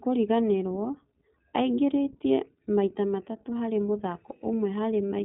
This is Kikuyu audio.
kũriganĩrwo aingĩrĩtie maita matatũ harĩ mũthako ũmwe harĩ